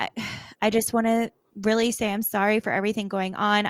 I, I just want to really say I'm sorry for everything going on.